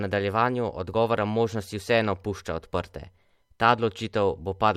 nadaljevanju odgovora možnosti vseeno pušča odprte: 'Ta odločitev bo